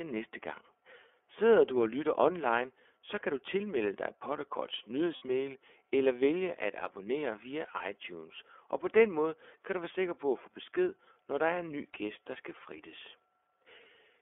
næste gang. Sidder du og lytter online, så kan du tilmelde dig Pottekorts nyhedsmail eller vælge at abonnere via iTunes, og på den måde kan du være sikker på at få besked, når der er en ny gæst, der skal frites.